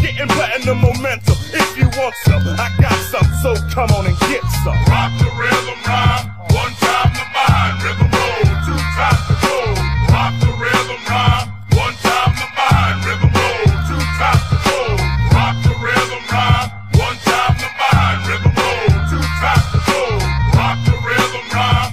Getting better, the momentum if you want some. I got some, so come on and get some. Rock the rim.